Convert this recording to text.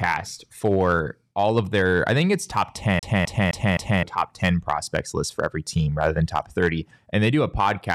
for all of their, I think it's top 10. top 10 prospects list for every team rather than top 30. And they do a podcast